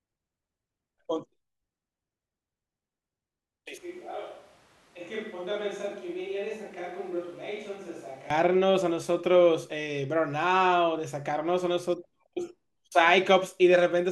Pon- Sí, sí, claro. Es que ponte a pensar que venía de sacar Congratulations, de sacarnos a nosotros eh, Burnout, de sacarnos a nosotros Psycops, y de repente